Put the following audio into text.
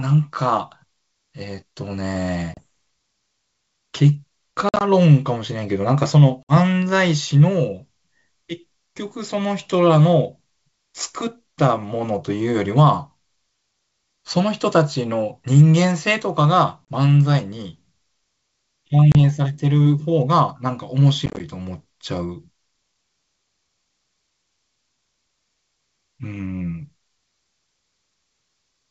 なんか、えーっとね、結果論かもしれんけど、なんかその漫才師の、結局その人らの作ったものというよりは、その人たちの人間性とかが漫才に反映されてる方が、なんか面白いと思っちゃう。うん。